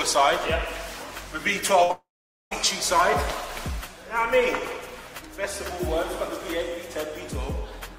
side. Yeah. With V12 six side. You know what I mean? Best of all worlds, we've got the V8, V10,